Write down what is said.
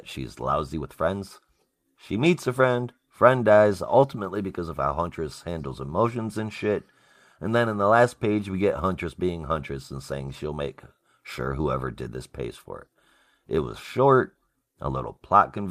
she's lousy with friends. She meets a friend, friend dies, ultimately because of how Huntress handles emotions and shit. And then in the last page, we get Huntress being Huntress and saying she'll make sure whoever did this pays for it. It was short, a little plot